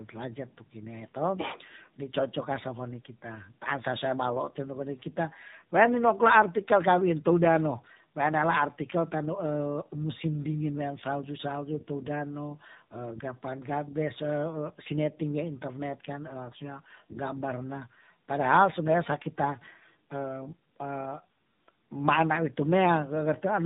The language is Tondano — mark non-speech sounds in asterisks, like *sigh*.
derajat pukine to, dicocoka safonikita taasa sa balo' te nuguni kita, wayarni no ku la artikel kaoin tu darno wanea la artikel tanu *hesitation* musim dingin wean salju- salju tu darno *hesitation* gapan godbless *hesitation* si neting ya internet kan maksudnya gambarna padahal sebenarnya sakita *hesitation* manawi tumea gegerte